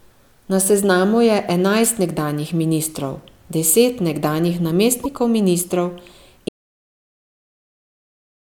Na seznamu je enajst nekdanjih ministrov, deset nekdanjih namestnikov ministrov nekdanjih